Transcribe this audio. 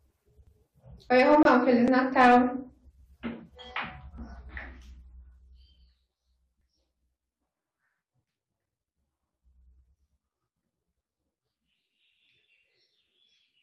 Oi, Romão. Feliz Natal.